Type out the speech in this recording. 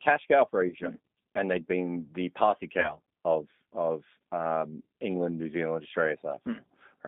cash cow for Asia, mm. and they'd been the party cow of of um, England, New Zealand, Australia, South Africa. Hmm.